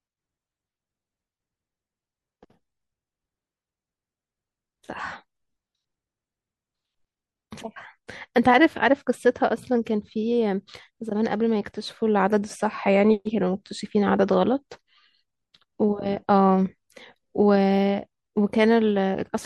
صح صح أنت عارف عارف قصتها أصلا كان في زمان قبل ما يكتشفوا العدد الصح يعني كانوا مكتشفين عدد غلط و اه و... وكان ال...